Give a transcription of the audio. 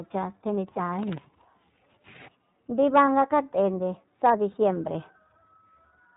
kuacha tjinichajajíjni ndibanga kjat'e sa disiembre